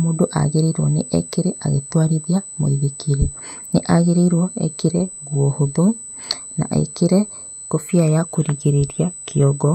mũndũ agĩrĩirwo nĩ ekĩre agĩtwarithia mũithikiri, nĩ agĩrĩirwo ekĩre nguo hũthũ na ekĩre ngũbia ya kũrigĩrĩria kĩongo